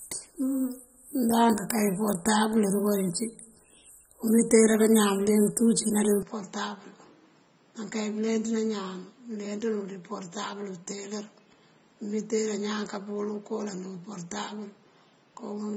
Ndank kay iportabël duka yuŋ cí ngëmitera bañaan bëliyëng tú cína dí uportabël. Nanká yí pëleenţ ná ñaan nëleenţ nul dí uportabël bëteeyëlër, umitera ñaan kapëwëlu koolan dí uportabël. Kon